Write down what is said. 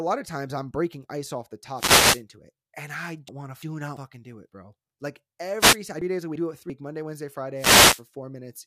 lot of times I'm breaking ice off the top to get into it. And I do not want to fucking do it, bro. Like every, I do it three days a week Monday, Wednesday, Friday. I do it for four minutes